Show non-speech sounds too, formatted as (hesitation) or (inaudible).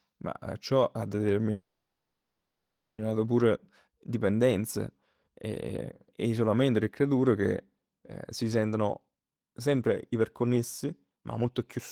ma ciò ha determinato pure dipendenze. (hesitation) E isolamento d' 'e creatur che si sentono sempre iperconnessi, ma molto chiù